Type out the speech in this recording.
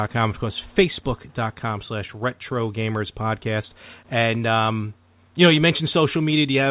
of course, facebook.com slash podcast, And, um, you know, you mentioned social media. Do you